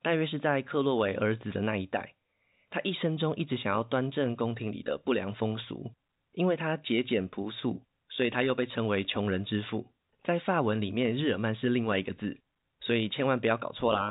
大约是在克洛维儿子的那一代。他一生中一直想要端正宫廷里的不良风俗，因为他节俭朴素，所以他又被称为“穷人之父”。在法文里面，“日耳曼”是另外一个字，所以千万不要搞错啦。